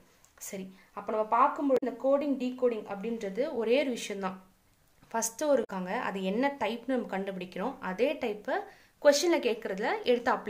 சரி அப்போ நம்ம பார்க்கும் இந்த கோடிங் டீகோடிங் அப்படின்றது ஒரே ஒரு விஷயந்தான் ஃபஸ்ட்டு ஒரு கொடுத்துருக்காங்க அது என்ன டைப்னு நம்ம கண்டுபிடிக்கிறோம் அதே டைப்பை கொஷினில் கேட்குறதுல எடுத்து அப்ளை